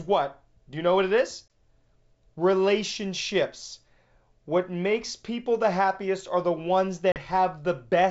what? Do you know what it is? Relationships. What makes people the happiest are the ones that have the best,